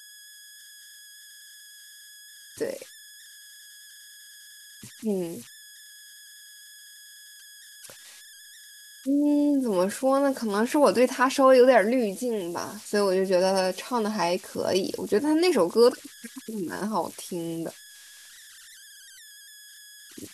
对，嗯。嗯，怎么说呢？可能是我对他稍微有点儿滤镜吧，所以我就觉得他唱的还可以。我觉得他那首歌 还蛮好听的。